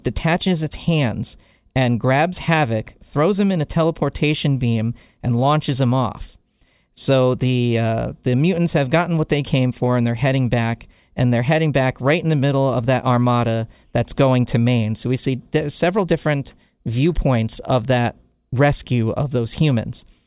detaches its hands and grabs Havoc, throws him in a teleportation beam, and launches him off. So the uh, the mutants have gotten what they came for, and they're heading back. And they're heading back right in the middle of that armada that's going to Maine. So we see d- several different viewpoints of that rescue of those humans.